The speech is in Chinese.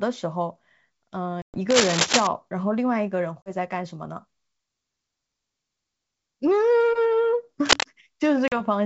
的时候，嗯、一个人跳，然后另外一个人会在干什么呢？嗯，就是这方